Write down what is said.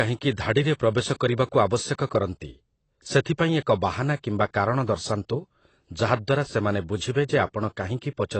କାହିଁକି ଧାଡ଼ିରେ ପ୍ରବେଶ କରିବାକୁ ଆବଶ୍ୟକ କରନ୍ତି, ସେଥିପାଇଁ ଏକ ବାହାନା କିମ୍ବା କାରଣ ଦର୍ଶାନ୍ତୁ, ଯାହାଦ୍ଵାରା ସେମାନେ ବୁଝିବେ ଯେ ଆପଣ କାହିଁକି